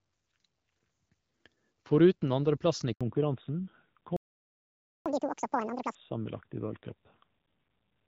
Foruten andreplassen i konkurransen, kom de to også på en andreplass sammenlagt i world cup.